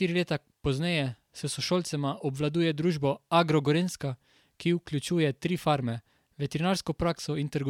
leta pozneje, s sošolcema obvladuje družbo Agro Gorenjska, ki vključuje tri farme, veterinarsko prakso in